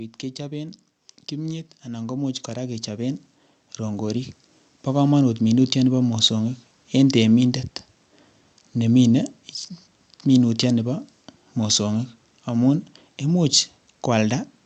kechoben kimnyeet anan kimuuch kechoben rong'orik, bokomonut minutioni bo mosong'ik en temindet neminee minutioni bo mosong'ik amuun imuuch kwalda